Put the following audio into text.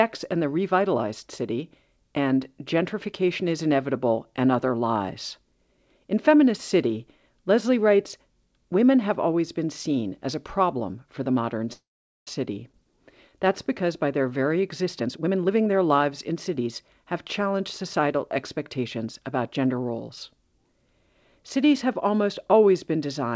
Sex and the Revitalized City and Gentrification is Inevitable and Other Lies. In Feminist City, Leslie writes Women have always been seen as a problem for the modern city. That's because by their very existence, women living their lives in cities have challenged societal expectations about gender roles. Cities have almost always been designed